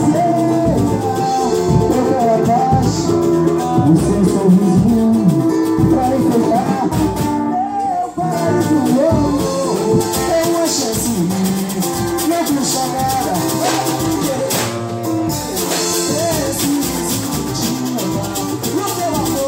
aceitar